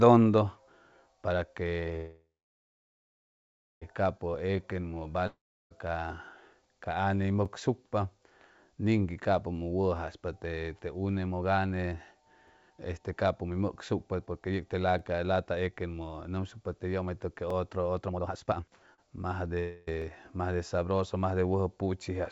redondo para que capʉ equenmʉ ca ca anne hʉy mʉksucpa niŋqui capʉmʉ wʉjʉ jaspa te te une mʉk anne este capʉmʉ hʉy mʉksucpa porque yec te lata equenmʉ nʉmsucpa te yʉmaytʉg que otro otro modo jaspaam majde majde sabroso majde wʉjʉ puchi jaspa